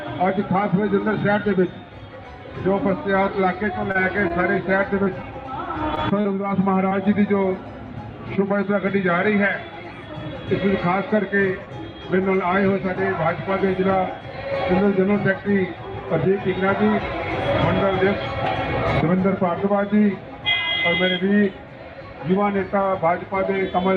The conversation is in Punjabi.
ਅੱਜ ਖਾਸ ਵਿੱਚ ਜਿੰਦਰ ਸ਼ਹਿਰ ਦੇ ਵਿੱਚ ਜੋ ਪਸਤਿਆਤ ਇਲਾਕੇ ਤੋਂ ਲੈ ਕੇ ਸਾਰੇ ਸ਼ਹਿਰ ਦੇ ਵਿੱਚ ਸਰ ਮਹਾਰਾਜ ਜੀ ਦੀ ਜੋ ਸ਼ੁਭਯਾਤਰਾ ਕੱਢੀ ਜਾ ਰਹੀ ਹੈ ਇਸ ਵਿੱਚ ਖਾਸ ਕਰਕੇ ਮੇਰੇ ਆਏ ਹੋ ਸਾਡੇ ਭਾਜਪਾ ਦੇ ਜਿਹੜਾ general general secretary Ajit Kingra ਮੰਡਲ मंडल अध्यक्ष देवेंद्र ਜੀ जी ਮੇਰੇ ਵੀ भी ਨੇਤਾ ਭਾਜਪਾ ਦੇ ਕਮਲ